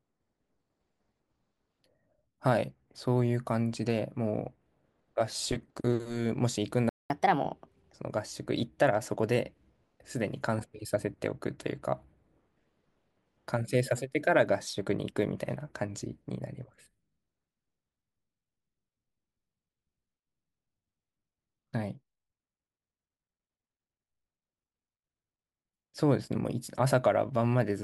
はい。そういう感じで、もう、合宿、もし行くんだったらもう、その合宿行ったらそこですでに完成させておくというか、完成させてから合宿に行くみたいな感じになります。はい。そうですね。もう一朝から晩までず